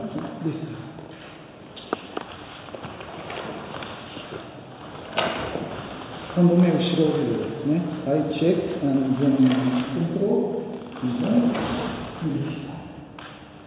ne, this time. Some of them are 後ろを見る。ね。はい、チェック、control. 後